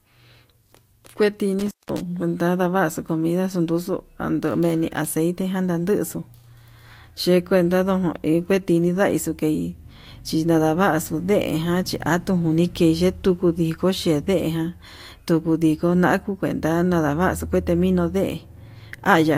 Kuetinixu nadaxu comida xunduxu atuu meni aceite ján ndanduxu, che'e ikuenta no'o tini ndaixu kei chinadaxu deen ján chí atuu ndiko xhendeján kutu ndiko naku kuenta nadabaxu kuente minu deen, haya